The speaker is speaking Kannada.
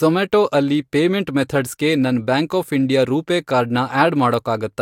ಜೊ಼ಮ್ಯಾಟೊ ಅಲ್ಲಿ ಪೇಮೆಂಟ್ ಮೆಥಡ್ಸ್ಗೆ ನನ್ bank of India RuPay card ನ ಆಡ್ ಮಾಡಕ್ಕಾಗತ್ತಾ?